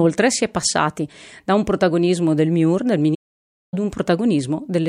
inoltre si è passati da un protagonismo del MIUR, del un protagonismo delle